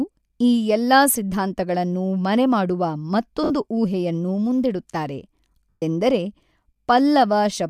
ಈ ಎಲ್ಲಾ ಸಿದ್ದಾಂತಗಳನ್ನು ಮರೆಮಾಡುವ ಮತ್ತೊಂದು ಊಹೆಯನ್ನು ಮುಂದಿಡುತ್ತಾರೆ, ಅದೆಂದರೆ, ಪಲ್ಲವ